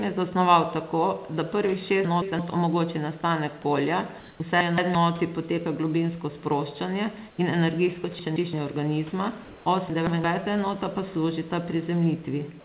je zasnoval tako, da prvih šest enot omogoči nastanek polja, v sedmi enoti poteka globinsko sproščanje in energijsko čiščenje organizma, osma in deveta enota po služita prizemljitvi.